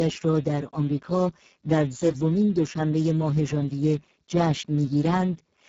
را در آمریکا در سومین دوشنبه ماه ژانویه جشن میگیرند